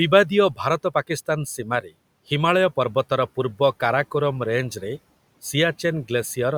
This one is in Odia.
ବିବାଦୀୟ ଭାରତ-ପାକିସ୍ତାନ ସୀମାରେ ହିମାଳୟ ପର୍ବତର ପୂର୍ବ କାରାକୋରମ୍ ରେଞ୍ଜରେ ସିଆଚେନ୍ ଗ୍ଲେସିଅର୍